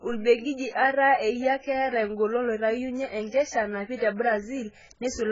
Ubelgiji ata eyia ketaa engolon loitayunyie enkesha napii te Brazilil neisulaki